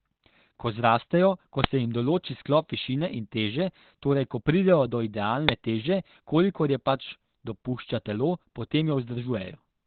Ko zrastejo, ko se jim določi sklop višine in teže, torej ko pridejo do idealne teže, kolikor jo pač dopušča telo, potem jo vzdržujejo.